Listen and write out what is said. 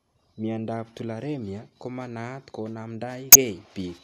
Miondap tularemia komanaat konamdai kei piik